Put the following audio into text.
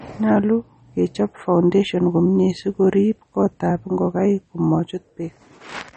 nyolu kechob foundation komie sikoriib kotab ngogaik komachut beek.